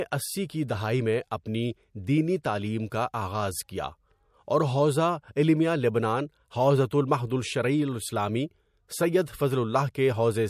اسی کی دہائی میں اپنی دینی تعلیم کا آغاز کیا اور حوزہ علمیہ لبنان حوزة المعهد الشرعي الاسلامي سید فضل اللہ کے حوزے